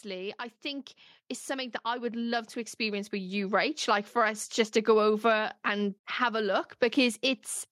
I think it's something that I would love to experience with you, Rach, like for us just to go over and have a look because it's